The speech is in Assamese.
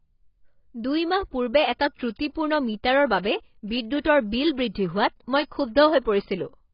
দুই মাহ পূৰ্বে এটা ত্ৰুটিপূৰ্ণ মিটাৰৰ বাবে বিদ্যুতৰ বিল বৃদ্ধি হোৱাত মই ক্ষুব্ধ হৈ পৰিছিলোঁ।